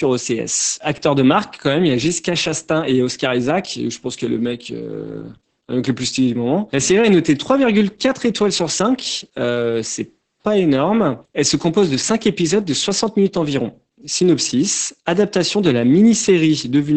sur OCS. Acteur de marque, quand même, il y a Jessica Chastain et Oscar Isaac. Je pense que le mec... est euh, le plus stylé du moment. La série est notée 3,4 étoiles sur 5. Euh, c'est pas énorme. Elle se compose de 5 épisodes de 60 minutes environ synopsis, adaptation de la mini-série devenue